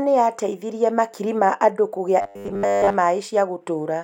nĩyateithirie makiri ma andũ kũgĩa ithima cia maaĩ cia gũtũũra.